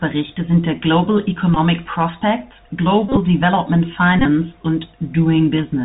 sind der „Global Economic Prospects“, „Global Development Finance“ und „Doing Business“.